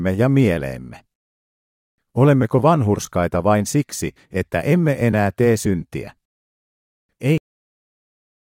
ja mieleemme. Olemmeko vanhurskaita vain siksi, että emme enää tee syntiä? Ei,